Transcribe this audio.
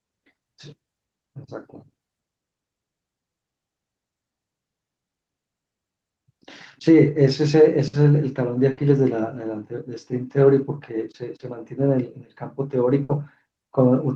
Sí, exacto. Sí, ese, es- ese es el, el talón de Aquiles de, la, de, la- de String Theory porque se, se mantiene en el, en el campo teórico con-